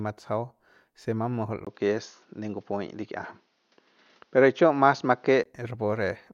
matsajau se mamujul lo ke es ne ngup'uy lik'iajam pero chiu mas make ra pu re